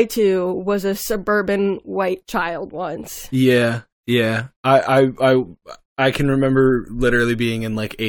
too was a suburban white child once. Yeah, yeah. I I I I can remember literally being in like eighth